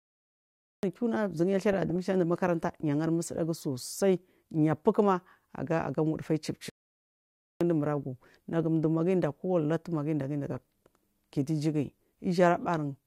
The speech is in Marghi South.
anu kiuna zurguyi athairi admission uru makaranta yu angari musdagu sosai yu pukuma aga wudufayu chipeche dumura agu mdumagu inda kwawuni latu magu inda ga kidu iju guyi iju ara bargu